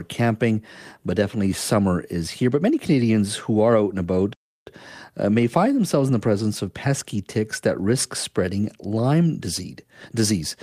camping, but definitely summer is here. But many Canadians who are out and about uh, may find themselves in the presence of pesky ticks that risk spreading Lyme disease. disease.